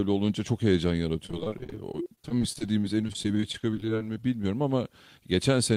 olunca çok heyecan yaratıyorlar. E, o, tam istediğimiz en üst seviyeye çıkabilirler mi bilmiyorum ama geçen sene